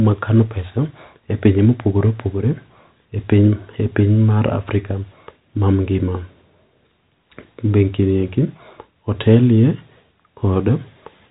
mag kano pesa e pinje mopogore opogore e piny, epiny mar Afrika mangima. Benki ni eki otelie kod